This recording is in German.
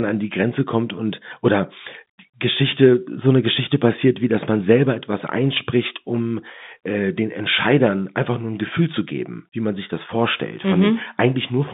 an die Grenze kommt und oder Geschichte, so eine Geschichte passiert, wie dass man selber etwas einspricht, um äh, den Entscheidern einfach nur ein Gefühl zu geben, wie man sich das vorstellt. Von, mhm. Eigentlich nur